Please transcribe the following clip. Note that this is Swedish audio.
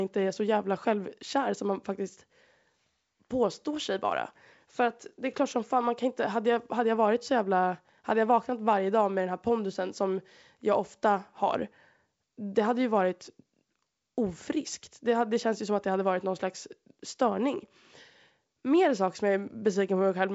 inte är så jävla självkär som man faktiskt påstår sig vara. För att det är klart som fan, man kan inte, hade jag, hade jag varit så jävla, hade jag vaknat varje dag med den här pondusen som jag ofta har, det hade ju varit ofriskt. Det, hade, det känns ju som att det hade varit någon slags störning. Mer sak som jag är besviken på mig själv